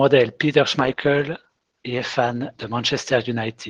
modèle Peter Schmeichel, et est fan de Manchester United.